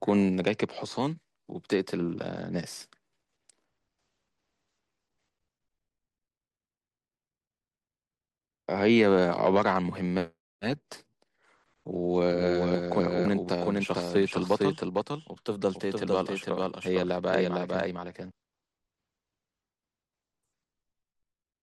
وبتكون راكب حصان وبتقتل آه، ناس هي عباره عن مهمات و... وبتكون انت بشخصيه البطل وبتفضل تقتل بقى الاشرار هي اللعبه قايمه على كده